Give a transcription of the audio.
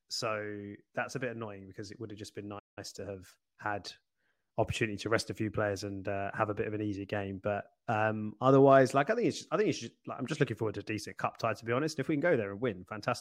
so that's a bit annoying because it would have just been nice to have had opportunity to rest a few players and uh, have a bit of an easy game. But um, otherwise, like I think it's, just, I think it's just, like, I'm just looking forward to a decent cup tie, to be honest. If we can go there and win, fantastic.